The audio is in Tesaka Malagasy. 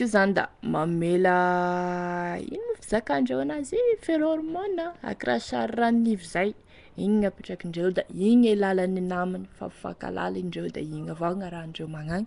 io zany da mamela ino moa fizakandreo an'azy io moa ferrohormones akoraha sary ranonivy zay igny e apetraky ndreo teo da igny e lalane namany da mifankalala indreo da igny avao gn'arahandreo magnagny